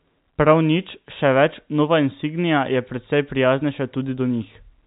Prav nič, še več, nova insignia je precej prijaznejša tudi do njih.